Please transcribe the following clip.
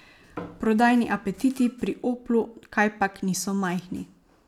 Prodajni apetiti pri Oplu kajpak niso majhni.